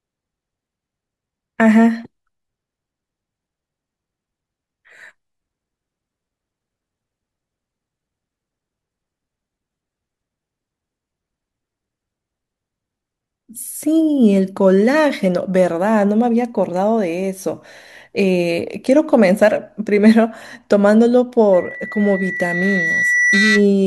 Ajá. Sí, el colágeno, ¿verdad? No me había acordado de eso. Eh, quiero comenzar primero tomándolo por como vitaminas. Mi